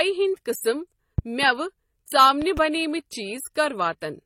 ہِنٛدؠ قٕسٕم مٮ۪وٕ ژامنہِ بَنیمٕتؠ چیٖز کَر واتَن؟